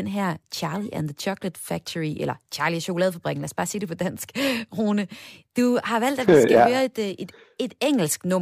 her Charlie and the Chocolate Factory, eller Charlie og Chokoladefabrikken, lad os bare sige det på dansk, Rune. Du har valgt, at vi skal ja. høre et, øh, et, et engelsk nummer